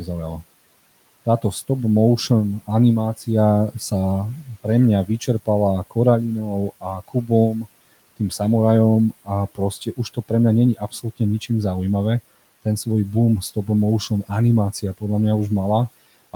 nezaujalo. Táto stop motion animácia sa pre mňa vyčerpala Koralinou a Kubom, tým samurajom a proste už to pre mňa není absolútne ničím zaujímavé. Ten svoj boom stop motion animácia podľa mňa už mala